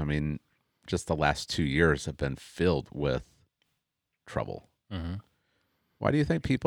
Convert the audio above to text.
mean, just the last two years have been filled with trouble. Mm-hmm. Why do you think people